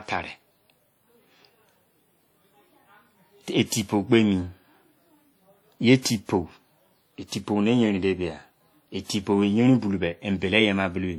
tari etipou kpo emi ye etipou etipou ni yerin de bia etipou yerin bulou bẹ embele eye ama bulou be